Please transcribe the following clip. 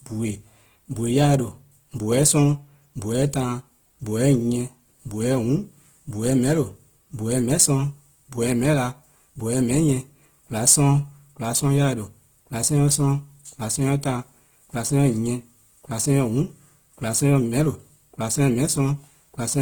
:bhue', :bhue' 'yor-eh :dhe', :bhue' 'yor 'sororn', :bhue' 'yor taan, :bhue' 'yor nyieh, :bhue' 'yor :mm'. :bhue' 'yor meheh'lo:, :bhue' 'yor meheh' 'sorn, :bhue' 'yor meheh'na, :bhue' 'yor meheh' nyieh, :kwlaa 'sororn', :kwlaa 'sororn' 'yor-eh :due', :kwlaa 'sororn' 'yor 'sororn', :kwlaa 'sororn' 'yor taan, :kwlaa 'sororn' 'yor nyieh, :kwlaa 'sororn' 'yor :mm', :kwlaa 'sororn' 'yor :meheh'lo:, :kwlaa 'sororn' 'yor :meheh' 'sorn', :kwlaa 'sororn'